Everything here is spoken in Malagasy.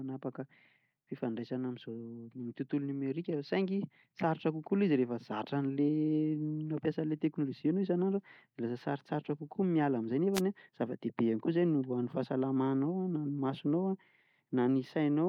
manapaka fifandraisana amin'izao amin'ny tontolo numerika fa saingy sarotra kokoa ilay izy rehefa zatra an'ilay mampiasa an'ilay teknolojia ianao isan'andro dia lasa sarotsarotra kokoa ny miala amin'izay nefany zava-dehibe koa izay hoan'ny fahasalamanao, hoan'ny masonao na ny sainao,